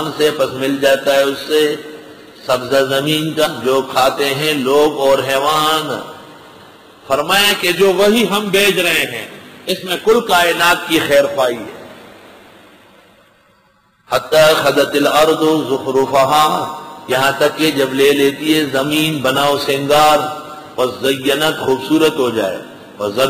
سے پس مل جاتا ہے اس سے سبزہ زمین کا جو کھاتے ہیں لوگ اور حیوان فرمایا کہ جو وہی ہم بیچ رہے ہیں اس میں کل کائنات کی خیر پائی ہے حتی اذا خدت الارض زخرفہا یہاں تک کہ جب لے لیتی ہے زمین بناؤ سنگار اور خوبصورت ہو جائے اور